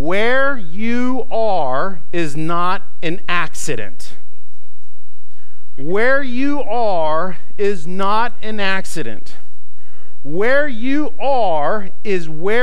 Where you are is not an accident. Where you are is not an accident. Where you are is where